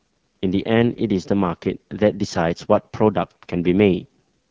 in the end it is the market that decides what product can be made